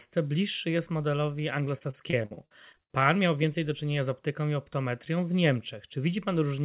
bliższy jest modelowi anglosaskiemu. Pan miał więcej do czynienia z optyką i optometrią w Niemczech. Czy widzi pan różnicę